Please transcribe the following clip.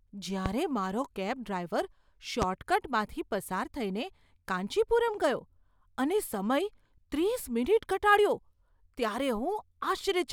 જ્યારે મારો cab driver શોર્ટકટમાંથી પસાર થઈને કાંચીપુરમ ગયો અને સમય ત્રીસ મિનિટ ઘટાડ્યો ત્યારે હું આશ્ચર્યચકિત